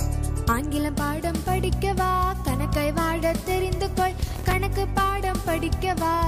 படிக்கவா கணக்கை வாழ தெரிந்து கொள் கணக்கு பாடம் படிக்கவா